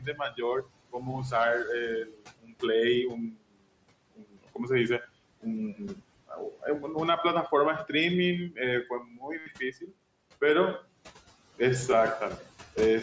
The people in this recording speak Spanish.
gente mayor cómo usar el- un Play, un, un- ¿cómo se dice? Un- una plataforma streaming. eh, fue muy difícil, pero exactamente,